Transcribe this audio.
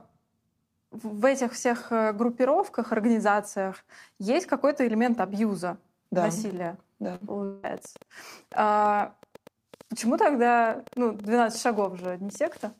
в этих всех э, группировках, организациях есть какой-то элемент абьюза, да. насилия, да. получается. А, Почему тогда, ну, 12 шагов же не секта?